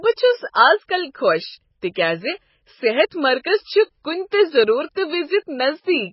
بہٕ چھس از کل خوش تکیاز صحت مرکز چھ کنہ تہ ضرورتہٕ وِزِ نزدیک۔